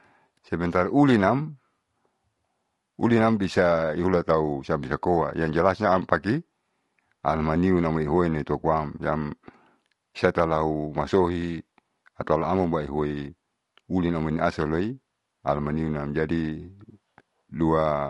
Sebentar ulinam ulinam bisa ihulatau siam bisa koa yang jelasnya am paki almanium namohuin topoam siam setalu masohi atau laamun bai huoi ulinamon asalohi almaniumanm jadi lua